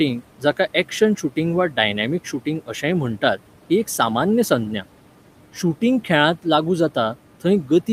जाका action shooting वा dynamic shooting अशेंय म्हण्टात, ही एक सामान्य संज्ञा. शूटिंग खेळांत लागू जाता, थंय गती